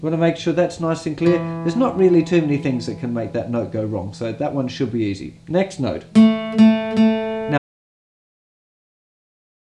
We want to make sure that's nice and clear. There's not really too many things that can make that note go wrong, so that one should be easy. Next note. Now,